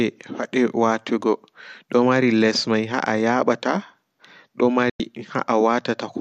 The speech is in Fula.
watugo pate watugo ɗo mari less mai haa a yaɓata domari ha awatata